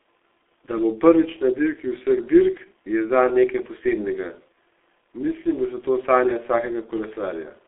Da bo prvič na dirki vseh dirk, je zanj nekaj posebnega: "Mislim, da so to sanje vsakega kolesarja.